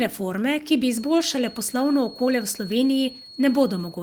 reforme, ki bi izboljšale poslovno okolje v Sloveniji, ne bodo